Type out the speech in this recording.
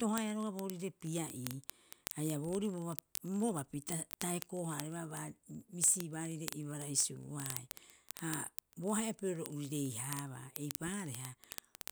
tohaea roga'a boorire pia'ii haia borii bo ba- bo bapi ta taekoo- haareba baa bisii baarire ibarai subuae. Ha bo ahe'a piroo ro urirei- haabaa, eipaareha